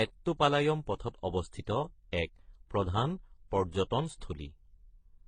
মেট্টুপালায়ম পথত অৱস্থিত এক প্ৰধান পৰ্যটনস্থলী।